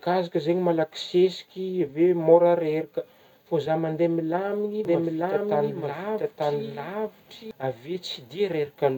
mizakazaka zegny malaky sesiky avy eo môra reraka ,fô zah mandehy milamigny mahavita tagny lavitry avy eo tsy de reraka